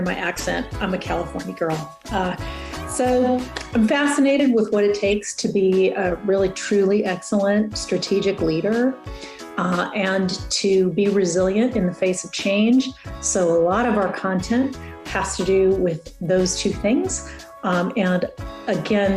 my accent. I'm a California girl. Uh, so I'm fascinated with what it takes to be a really, truly excellent strategic leader. Uh, and to be resilient in the face of change. So, a lot of our content has to do with those two things. Um, and Again,